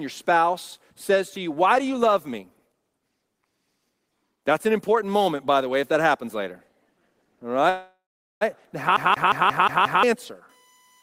your spouse says to you, Why do you love me? That's an important moment, by the way, if that happens later. All right? Now, how answer? Do you answer, I love you